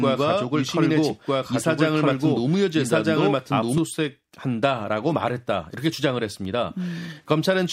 유시민과 유시민의 집과 가족을 털고 이사장을 맡은 노무현 재단도 압수수색 한다라고 말했다 이렇게 주장을 했습니다. 음. 검찰은